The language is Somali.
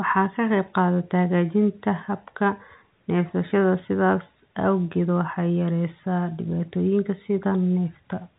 Waxay ka qaybqaadataa hagaajinta habka neefsashada, sidaas awgeed waxay yareysaa dhibaatooyinka sida neefta.